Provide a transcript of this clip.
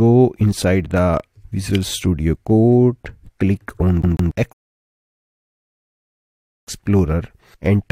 go inside the visual studio code click on explorer and